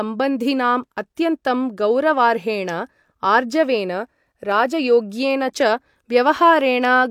सम्बन्धिनां अत्यन्तं गौरवार्हेण, आर्जवेन, राजयोग्येन च व्यवहारेण